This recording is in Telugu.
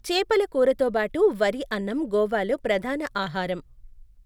చేపల కూరతో బాటు వరి అన్నం గోవాలో ప్రధాన ఆహారం.